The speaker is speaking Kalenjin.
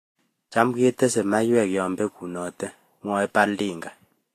"Cham ketese maiywek yonpekunote "mwoe Baldinger